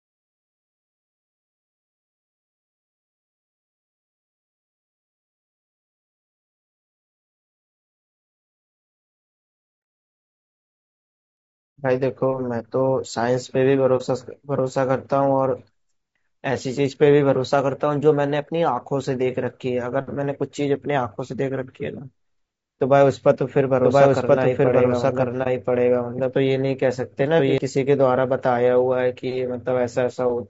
भाई देखो मैं तो साइंस पे भी भरोसा भरोसा करता हूँ और ऐसी चीज पे भी भरोसा करता हूँ जो मैंने अपनी आंखों से देख रखी है अगर मैंने कुछ चीज अपनी आंखों से देख रखी है ना तो भाई उस पर तो फिर भरोसा करना ही पड़ेगा मतलब फिर तो ये नहीं कह सकते ना कि किसी के द्वारा बताया हुआ है कि ये मतलब ऐसा ऐसा होता